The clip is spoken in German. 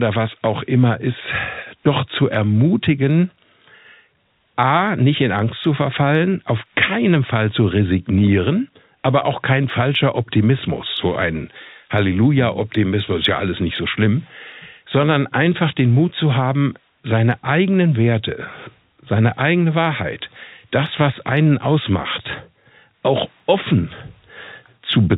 oder was auch immer ist, doch zu ermutigen, A, nicht in Angst zu verfallen, auf keinen Fall zu resignieren, aber auch kein falscher Optimismus, so ein Halleluja-Optimismus, ist ja alles nicht so schlimm, sondern einfach den Mut zu haben, seine eigenen Werte, seine eigene Wahrheit, das, was einen ausmacht, auch offen zu